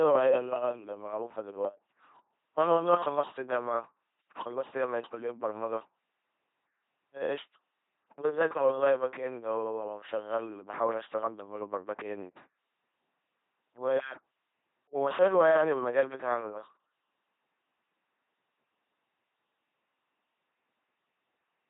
ايوه هي اللغة المعروفة دلوقتي وانا والله خلصت الجامعة خلصت جامعة كلية برمجة بذاكر والله باك اند اهو شغال بحاول اشتغل ديفلوبر باك اند و... وحلوة يعني المجال بتاعنا ده